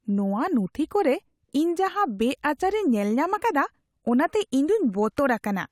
ᱱᱚᱶᱟ ᱱᱩᱛᱷᱤ ᱠᱚᱨᱮ ᱤᱧ ᱡᱟᱦᱟᱸ ᱵᱮᱼᱟᱹᱤᱪᱟᱹᱨᱤᱧ ᱧᱮᱞᱧᱟᱢ ᱟᱠᱟᱫᱼᱟ, ᱚᱱᱟ ᱛᱮ ᱤᱧ ᱫᱚᱧ ᱵᱚᱛᱚᱨ ᱟᱠᱟᱱᱟ ᱾